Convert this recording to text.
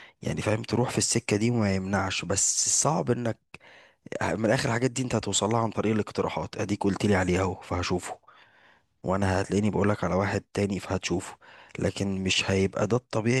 يعني فاهم تروح في السكة دي وما يمنعش بس صعب انك من الاخر الحاجات دي انت هتوصلها عن طريق الاقتراحات اديك قلت لي عليه اهو فهشوفه وانا هتلاقيني بقولك على واحد تاني فهتشوفه لكن مش هيبقى ده الطبيعي